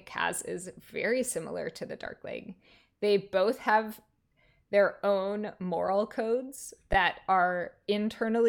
Kaz is very similar to the Darkling. They both have their own moral codes that are internally